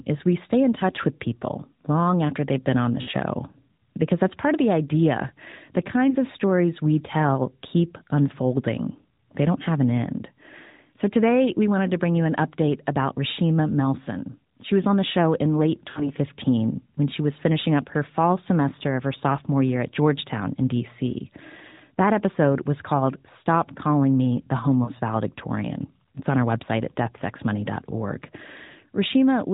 is we stay in touch with people long after they've been on the show. Because that's part of the idea. The kinds of stories we tell keep unfolding, they don't have an end. So today, we wanted to bring you an update about Rashema Melson. She was on the show in late 2015 when she was finishing up her fall semester of her sophomore year at Georgetown in D.C. That episode was called Stop Calling Me the Homeless Valedictorian. It's on our website at deathsexmoney.org. Rashema